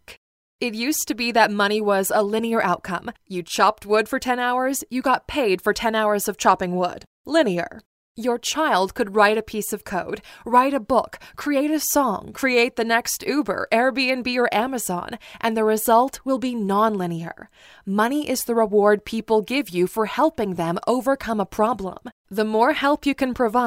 It used to be that money was a linear outcome. You chopped wood for 10 hours, you got paid for 10 hours of chopping wood. Linear. Your child could write a piece of code, write a book, create a song, create the next Uber, Airbnb, or Amazon, and the result will be nonlinear. Money is the reward people give you for helping them overcome a problem. The more help you can provide,